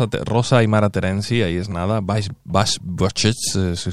Rosa, y Mara Terenzi, ahí es nada, Bass es